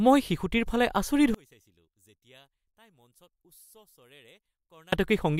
মই শিশুটিৰ ফালে আচৰিত হৈ চাইছিলো যেতিয়া তাই মঞ্চত উচ্চ স্বৰেৰে কৰ্ণাটকী